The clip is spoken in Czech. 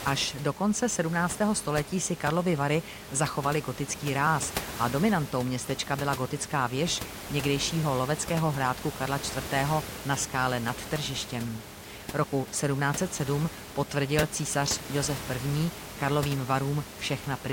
Až do konce 17. století si Karlovy Vary zachovali gotický ráz a dominantou městečka byla gotická věž někdejšího loveckého hrádku Karla IV. na skále nad tržištěm. Roku 1707 potvrdil císař Josef I. Karlovým varům všechna